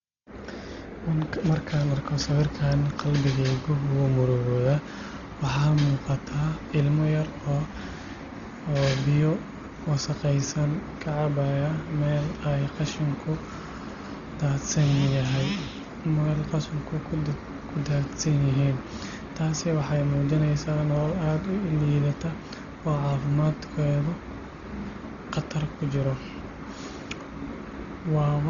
Markaan arko sawirkan, qalbigayga wuu murugoodaa. Waxaa muuqata ilmo yar oo biyo wasakhaysan ka cabaya meel ay qashinku daadsan yihiin. Taasi waxay muujinaysaa nolol aad u liidata oo caafimaadkeedu khatar ku jiro. Waa